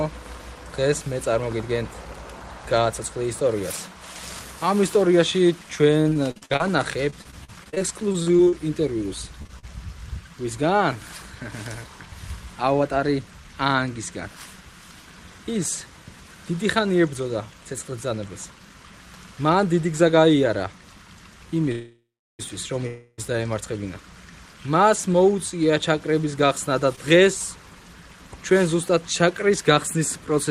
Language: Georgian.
დღეს მე წარმოგიდგენთ გააცოცხლი ისტორიას. ამ ისტორიაში ჩვენ განახებთ ექსკლუზიურ ინტერვიუს. ვისგან? ავატარი ანგისგან. ის დიდი ხანი ებძოდა ცეცხლძანებს. მან დიდი გზა გაიარა იმისთვის, რომ ის დაემარცხებინა. მას მოუწია ჩაკრების გახსნა და დღეს ჩვენ ზუსტად ჩაკრის გახსნის პროცესს